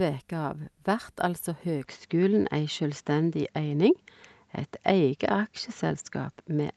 veke av vert altså høgskulen ei sjølvstendig eining, eit eige aksjeselskap med eige